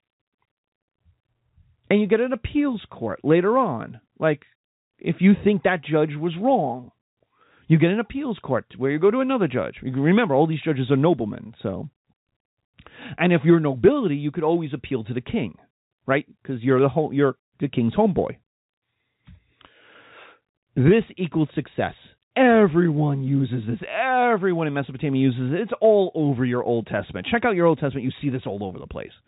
And you get an appeals court later on. Like, if you think that judge was wrong, you get an appeals court where you go to another judge. Remember, all these judges are noblemen, so. And if you're nobility, you could always appeal to the king, right? Because you're the whole you're the king's homeboy. This equaled success. Everyone uses this. Everyone in Mesopotamia uses it. It's all over your Old Testament. Check out your Old Testament. You see this all over the place.